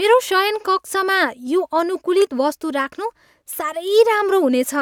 मेरो शयनकक्षमा यो अनुकूलित वस्तु राख्नु साह्रै राम्रो हुनेछ।